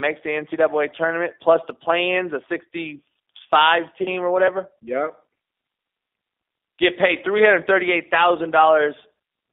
makes the NCAA tournament, plus the plans, a 65 team or whatever. Yeah. Get paid $338,000